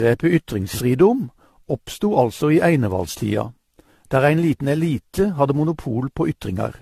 Omgrepet ytringsfridom oppstod altså i einevaldstida, der ein liten elite hadde monopol på ytringar.